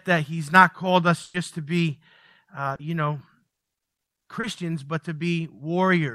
that He's not called us just to be, uh, you know, Christians, but to be warriors.